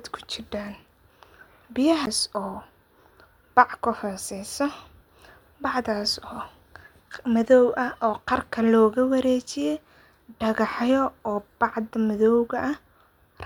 kujidan, biyahas oo bac kahoseso, bacdas oo madow ah oo qarka logawarejiye dagaxyo oo bacda madowga ah